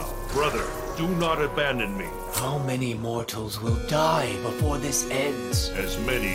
Brother, do not abandon me. How many mortals will die before this ends? As many